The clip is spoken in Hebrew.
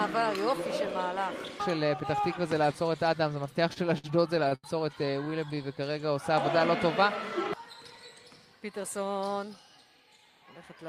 מעבר, יופי של מהלך. של אה, פתח תקווה זה לעצור את אדם, זה מפתח של אשדוד זה לעצור את אה, ווילבי, וכרגע עושה עבודה לא טובה. פיטרסון, הולכת